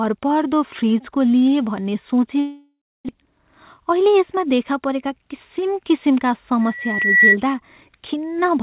भरपर्दो फ्रिजको लिएँ भन्ने सोचिरहेको अहिले यसमा देखा परेका किसिम किसिमका समस्याहरू झेल्दा खिन्न